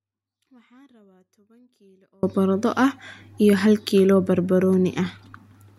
oo baradho ah iyo hal kilo oo barbaroni ah